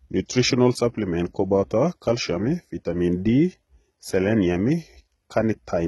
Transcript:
Nutritional supplementisiek kobooto calcium, vitamin D,selenium, carnitine